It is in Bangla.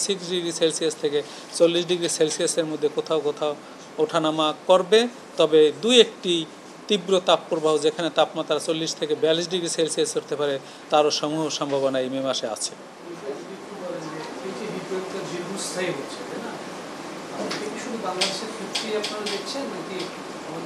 সিক্স ডিগ্রি সেলসিয়াস থেকে চল্লিশ ডিগ্রি সেলসিয়াসের মধ্যে কোথাও কোথাও ওঠানামা করবে তবে দুই একটি তীব্র তাপপ্রবাহ যেখানে তাপমাত্রা চল্লিশ থেকে বিয়াল্লিশ ডিগ্রি সেলসিয়াস হতে পারে তারও সমূহ সম্ভাবনা এই মে মাসে আছে শুধু বাংলাদেশের ক্ষেত্রেই আপনারা দেখছেন নাকি আমাদের